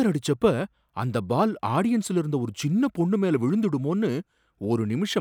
அடிச்சப்ப அந்த பால் ஆடியன்ஸ்ல இருந்த ஒரு சின்ன பொண்ணுமேல விழுந்துடுமோனு ஒரு நிமிஷம்